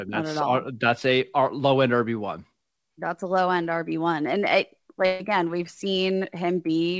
that's not at all. that's a our low end RB one. That's a low end RB one, and it, like again, we've seen him be